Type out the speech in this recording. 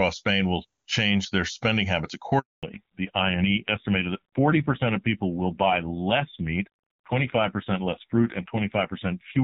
Spain will change their spending habits accordingly. The INE estimated that 40% of people will buy less meat 25% less fruit and 25% fewer